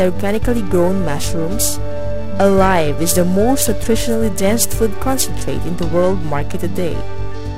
organically grown mushrooms, Alive is the most nutritionally dense food concentrate in the world market today